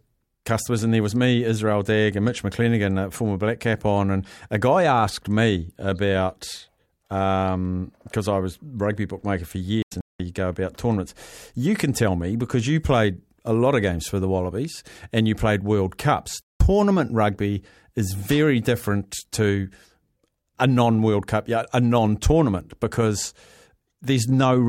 customers, and there was me, Israel Dagg, and Mitch McClenaghan, a former black cap on, and a guy asked me about because um, I was rugby bookmaker for years you go about tournaments. You can tell me because you played a lot of games for the Wallabies and you played World Cups. Tournament rugby is very different to a non-World Cup, yeah, a non-tournament because there's no